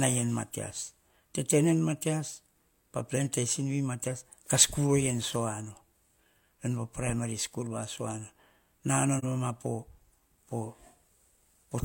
nai en matias, pa plantation ei matias, ka sikur ei en sohana, veni po primary va sohano. Nanao nomama po